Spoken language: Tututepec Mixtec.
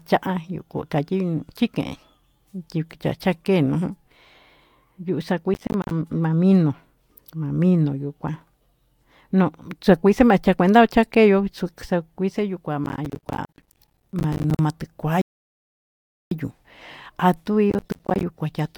cha'an yu'u katyi chike'en chakee j+'+n yu'u sa kuise ma mino ma mino yukua no sakuise ma chankuenda cha keyo sakuise ma yukua ma numa t+kuayu a tu io t+kuayu kuatya